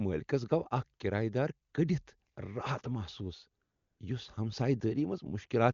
مٲلکس گوٚو اکھ کرایہ دار کٔڑتھ راحت محسوٗس یس ہمسایہ دٲری منٛز مشکلات